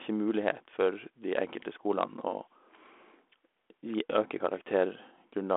ikke mulighet for de enkelte skolene å gi øke karaktergrunnlaget.